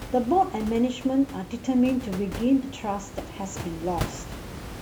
the board and management are determined to regain the trust that has been lost